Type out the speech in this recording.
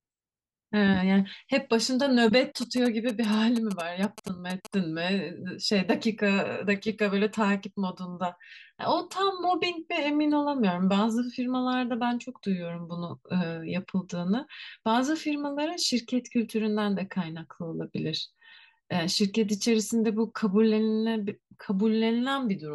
He, yani hep başında nöbet tutuyor gibi bir hali mi var? Yaptın mı, ettin mi? Şey dakika dakika böyle takip modunda. Ya o tam mobbing mi emin olamıyorum. Bazı firmalarda ben çok duyuyorum bunu e, yapıldığını. Bazı firmaların şirket kültüründen de kaynaklı olabilir. E, şirket içerisinde bu kabullenilen, kabullenilen bir